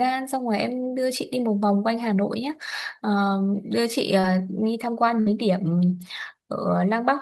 gian xong rồi em đưa chị đi một vòng quanh Hà Nội nhé. Ờ, đưa chị ờ, đi tham quan mấy điểm ở Lăng Bác